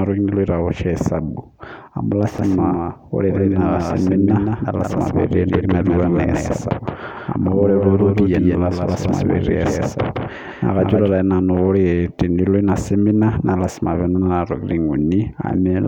toki niloito awoshie hesabu amu lazima kore teninap naa ketii entoki naijo hesabu amu kore too ropiyiani naa lazima pee ias hesabu. Neaku kajito naji nani kore tenilo ina seminar piinap nena tokitin uni amu